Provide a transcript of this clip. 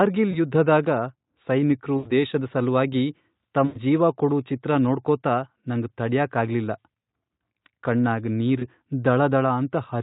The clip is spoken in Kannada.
ಕಾರ್ಗಿಲ್ ಯುದ್ಧದಾಗ ಸೈನಿಕ್ರು ದೇಶದ್ ಸಲ್ವಾಗಿ ತಮ್ ಜೀವಾ ಕೊಡೂ ಚಿತ್ರಾ ನೋಡ್ಕೋತ ನಂಗ್ ತಡ್ಯಾಕಾಗ್ಲಿಲ್ಲಾ.. ಕಣ್ಣಾಗ್ ನೀರ್ ದಳಾದಳಾಂತ